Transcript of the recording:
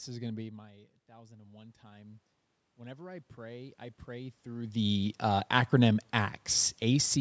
this is going to be my thousand and one time. Whenever I pray, I pray through the uh, acronym ACTS, A C